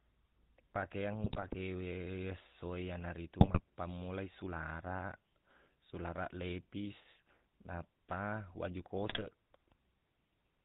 Pakeang upakewe esso e, iyanaritu mappammulai sularaq, sularaq lepis nappa waju koseq.